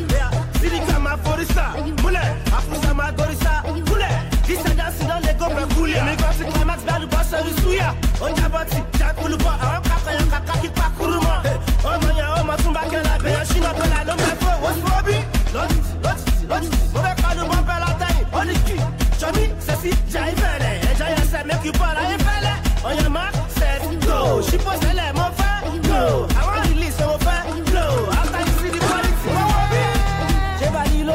Gorissa, Après ça, ma Gorissa, Dis ça, dans le go, mais pas